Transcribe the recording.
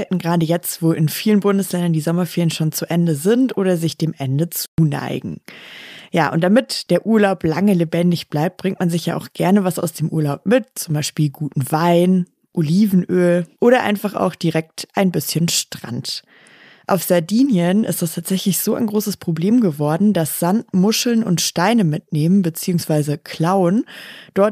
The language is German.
gerade jetzt, wo in vielen Bundesländern die Sommerferien schon zu Ende sind oder sich dem Ende zuneigen. Ja, und damit der Urlaub lange lebendig bleibt, bringt man sich ja auch gerne was aus dem Urlaub mit, zum Beispiel guten Wein, Olivenöl oder einfach auch direkt ein bisschen Strand. Auf Sardinien ist das tatsächlich so ein großes Problem geworden, dass Sand, Muscheln und Steine mitnehmen bzw. klauen dort